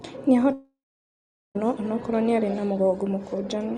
Nĩahotaga mũno onakorwo niarĩ na mũgongo mũkũnjanu.